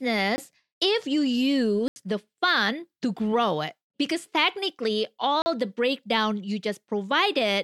business if you use the fund to grow it. Because technically, all the breakdown you just provided